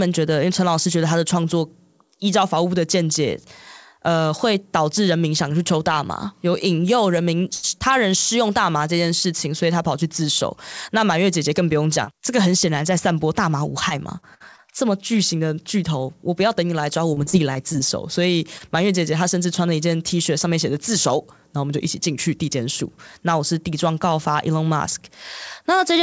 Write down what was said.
们觉得，因为陈老师觉得他的创作依照法务部的见解，呃，会导致人民想去抽大麻，有引诱人民他人施用大麻这件事情，所以他跑去自首。那满月姐姐更不用讲，这个很显然在散播大麻无害嘛。这么巨型的巨头，我不要等你来抓，我们自己来自首。所以满月姐姐她甚至穿了一件 T 恤，上面写着“自首”。那我们就一起进去地检署。那我是地状告发 Elon Musk。那这件